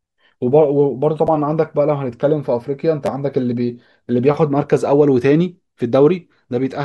وبر- وبرضه طبعا عندك بقى لو هنتكلم في افريقيا انت عندك اللي بي... اللي بياخد مركز اول وتاني في الدوري ده بيتاهل